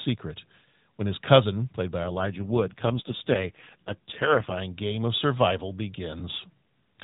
secret. When his cousin, played by Elijah Wood, comes to stay, a terrifying game of survival begins.